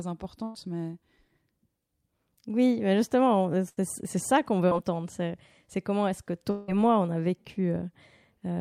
importante, mais... Oui, mais justement, c'est ça qu'on veut entendre. C'est comment est-ce que toi et moi, on a vécu, euh,